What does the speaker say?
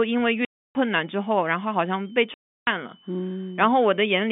因为遇困难之后，然后好像被冲淡了。嗯，然后我的眼